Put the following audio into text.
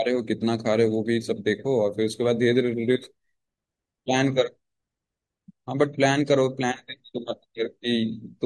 रहे हो कितना खा रहे हो वो भी सब देखो और फिर उसके बाद धीरे धीरे प्लान करो हाँ बट प्लान करो प्लान तो मत करो कि